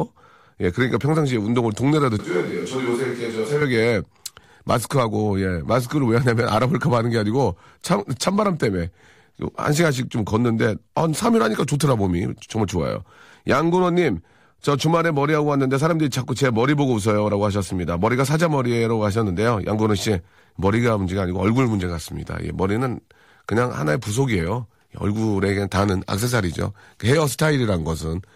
예, 그러니까 평상시에 운동을 동네라도 뛰어야 돼요. 저도 요새 이렇게 저 새벽에 마스크하고 예 마스크를 왜 하냐면 알아볼까 봐 하는 게 아니고 참 찬바람 때문에 한 시간씩 좀 걷는데 한 3일 하니까 좋더라 몸이 정말 좋아요. 양근호님 저 주말에 머리하고 왔는데 사람들이 자꾸 제 머리 보고 웃어요라고 하셨습니다. 머리가 사자 머리라고 하셨는데요. 양근호 씨 머리가 문제가 아니고 얼굴 문제 같습니다. 예, 머리는 그냥 하나의 부속이에요. 얼굴에 그냥 다는 악세사리죠. 그 헤어 스타일이란 것은